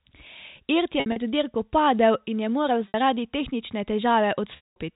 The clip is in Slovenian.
Irt je med dirko padel in je moral zaradi tehnične težave odstopiti.